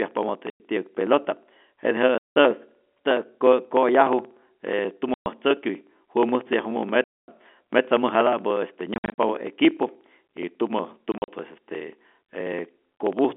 nyejpyajpamä te ti'yäk pelota, jete jä tä'äk tä'ak ko ko'yaju je tumä mäjtzäkuy juwä mäjtzäyajumä metza metza mäjata'mpä este nyäjmayajpapä equipo, y tumä tumä pues este e kopujtu